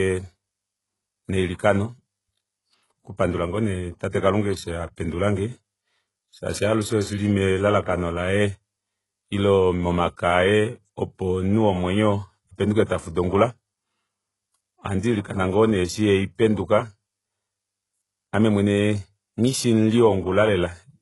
neilikano okupandula ngoo nee tate kalunga eshi apendulange shaashi alushe oshili melalakano laye ile momake aye opo omunhu womwenyo apenduke tafuda ongula ohandi ilikana ngoo nee eshi haipenduka ame mwene nghishi omuli wongula lela